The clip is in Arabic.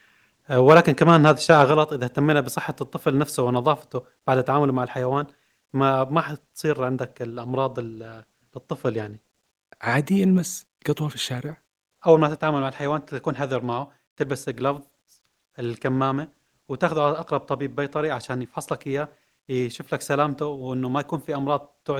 آه، ولكن كمان هذا الشائع غلط اذا اهتمينا بصحه الطفل نفسه ونظافته بعد تعامله مع الحيوان ما ما حتصير عندك الامراض للطفل يعني عادي يلمس قطوه في الشارع اول ما تتعامل مع الحيوان تكون حذر معه تلبس جلافز الكمامه وتاخذه على اقرب طبيب بيطري عشان يفحص لك اياه يشوف لك سلامته وانه ما يكون في امراض